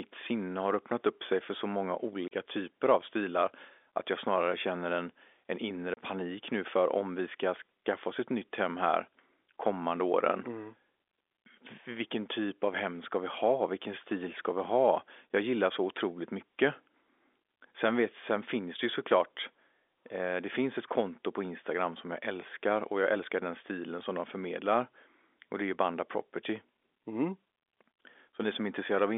mitt sinne har öppnat upp sig för så många olika typer av stilar att jag snarare känner en, en inre panik nu för om vi ska skaffa oss ett nytt hem här kommande åren. Mm. Vilken typ av hem ska vi ha? Vilken stil ska vi ha? Jag gillar så otroligt mycket. Sen, vet, sen finns det ju såklart Eh, det finns ett konto på Instagram som jag älskar och jag älskar den stilen som de förmedlar. Och det är Banda Property. Mm. Så ni som är intresserade av